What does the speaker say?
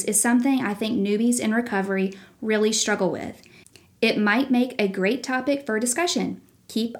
is something I think newbies in recovery really struggle with. It might make a great topic for discussion. Keep